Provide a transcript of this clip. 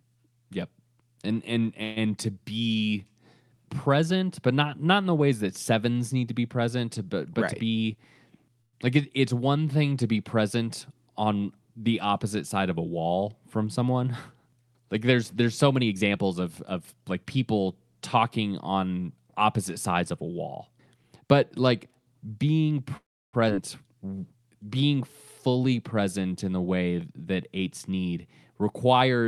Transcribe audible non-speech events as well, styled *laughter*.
Yep. And and and to be present, but not not in the ways that sevens need to be present, but but right. to be like it, it's one thing to be present on the opposite side of a wall from someone. *laughs* Like there's there's so many examples of of like people talking on opposite sides of a wall. But like being present being fully present in the way that eights need requires